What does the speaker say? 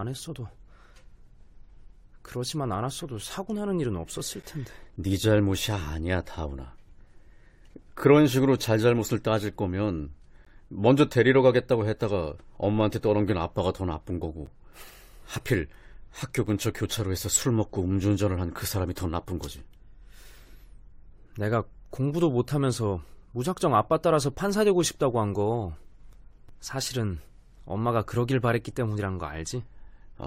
안 했어도 그러지만 않았어도 사고 나는 일은 없었을 텐데. 네 잘못이 아니야, 다운아. 그런 식으로 잘잘못을 따질 거면 먼저 데리러 가겠다고 했다가 엄마한테 떠넘긴 아빠가 더 나쁜 거고 하필 학교 근처 교차로에서 술 먹고 음주운전을 한 그 사람이 더 나쁜 거지. 내가 공부도 못하면서 무작정 아빠 따라서 판사 되고 싶다고 한 거 사실은 엄마가 그러길 바랬기 때문이란 거 알지?